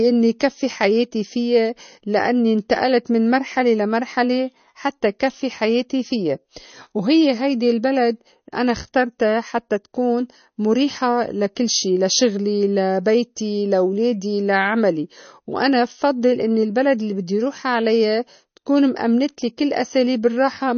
إنّي كفّي حياتي فيّا لأنّي انتئلت من مرحلة لا مرحلة حتّى كفّي حياتي فيّا، وهيّ هيدي البلد أنا اخترتا حتآ تكون مُريحة لكل شي لشغلي، لبيتي، لوليدي، لعملي، وأنا بفضّل إنّي البلد اللّي بدّي روح عليّا تكون مأمنتلي كل أساليب الرّاحة